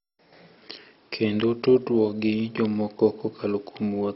kendo tudruok gi jomoko kokalo kuom wuotho.